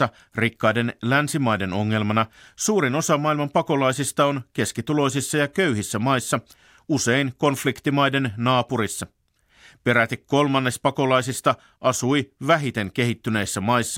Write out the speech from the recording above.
rikkaiden länsimaiden ongelmana, suurin osa maailman pakolaisista on keskituloisissa ja köyhissä maissa, usein konfliktimaiden naapurissa. Peräti kolmannes pakolaisista asui vähiten kehittyneissä maissa.